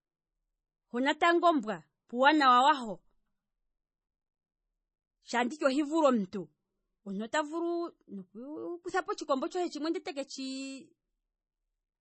ho natango ombwa puuwanawa waho, sho anditi ohivule omuntu, omuntu ota vulu oku kuthapo otshikombo tshohe tshimwe ndele teke tshi